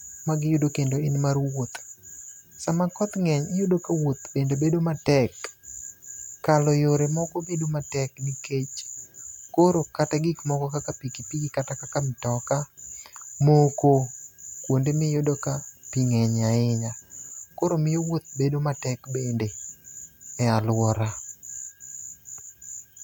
ma giyudo kendo en mar wuoth ,sama koth ng'eny iyudo ka wuoth bende bedo ma tek. Kalo yore moro bedo matek nikech koro kata gik moko kaka pikipiki kata kaka mtoka moko kuonde miyudo ka pii ng'enye ahinya koro miyo wuoth bedo matek bende e aluora